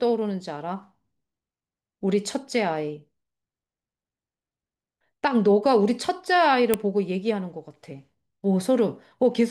떠오르는지 알아? 우리 첫째 아이. 딱 너가 우리 첫째 아이를 보고 얘기하는 것 같아. 오, 소름. 어, 계속